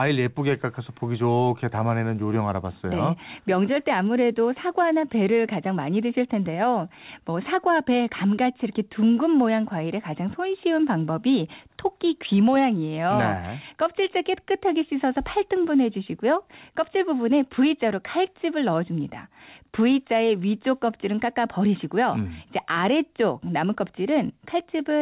과일 예쁘게 깎아서 보기 좋게 담아내는 요령 알아봤어요. 네. 명절 때 아무래도 사과나 배를 가장 많이 드실 텐데요. 뭐 사과, 배, 감 같이 이렇게 둥근 모양 과일의 가장 손쉬운 방법이 토끼 귀 모양이에요. 네. 껍질째 깨끗하게 씻어서 8등분 해주시고요. 껍질 부분에 V자로 칼집을 넣어줍니다. V자의 위쪽 껍질은 깎아 버리시고요. 음. 이제 아래쪽 나무 껍질은 칼집을